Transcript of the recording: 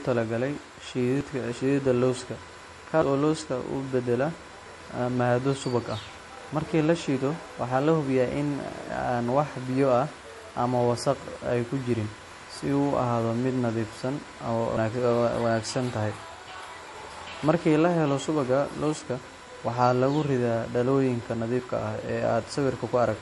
talagalay shiididda lowska, kaas oo lowska u beddela maaddo subag ah. Marka la shiido, waxaa la hubiyaa in aan wax biyo ama wasakh ah ku jirin si uu u ahaado mid nadaafadiisu wanaagsan tahay. Markii la helo subagga lowska, waxaa lagu ridaa dhalooyinka nadiifka ah ee aad sawirka ku aragtay,